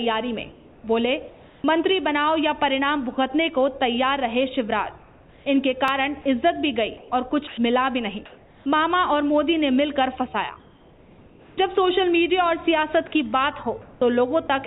तैयारी में बोले मंत्री बनाओ या परिणाम भुगतने को तैयार रहे शिवराज इनके कारण इज्जत भी गई और कुछ मिला भी नहीं मामा और मोदी ने मिलकर फंसाया जब सोशल मीडिया और सियासत की बात हो तो लोगों तक